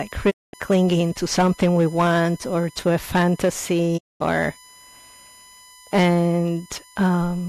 like clinging to something we want or to a fantasy or, and, um,